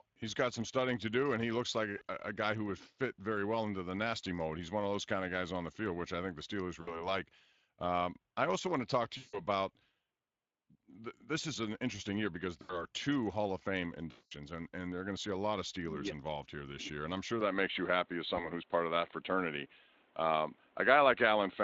he's got some studying to do, and he looks like a, a, guy who would fit very well into the nasty mode. He's one of those kind of guys on the field, which I think the Steelers like. Um, I also want to talk to about th- this is an interesting year because there two Hall of Fame inductions, and, and they're going to see a lot of Steelers yep. involved here this year. And I'm sure that makes you happy as someone who's part of that fraternity. Um, a guy like Alan